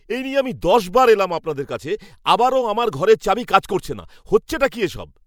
এই নিয়ে আমি দশবার এলাম আপনাদের কাছে। আবারও আমার ঘরের চাবি কাজ করছে না। হচ্ছেটা কি এসব?